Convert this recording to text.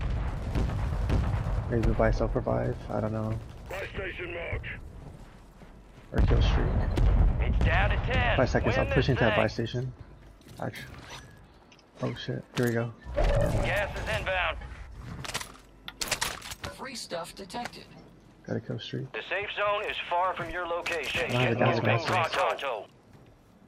Maybe we buy self revive. I don't know. Buy station mark. Or kill streak. It's down to ten. Five seconds. I'm pushing to that buy station. Actually. Oh shit. Here we go. Gas is inbound. Free stuff detected. Gotta come straight. The safe zone is far from your location. Get moving, mask. pronto.